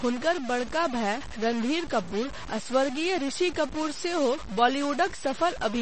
हुनकर बड़का भाई रणधीर कपूर आ स्वर्गीय ऋषि कपूर सेहो बॉलीवुडक सफल